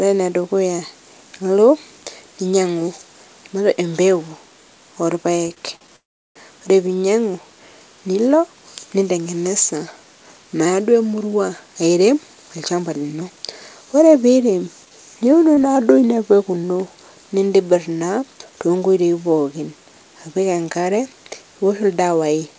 nedukuya iloo ninyeng'u matee empekuu olpaeg kore piinyang'u nilo nintengenez naaduo murua airem lchampaa linoo, kore piirem nultu naaduo inia pekuu inoo nintibir naa tenkoitoi pookin apik enkaree oldawai